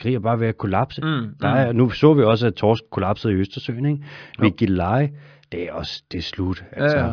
er bare ved at kollapse. Mm, mm. Der er, nu så vi også, at torsk kollapsede i Østersøen, ikke? Jo. gik Gilleleje, det er også det er slut. Altså, ja, ja.